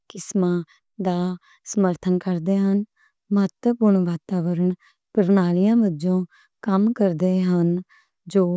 قسمہ دا سمرتھن کردے ہن۔ مہتوپورن واتاورن پرنالیاں وچوں کم کردے ہن جو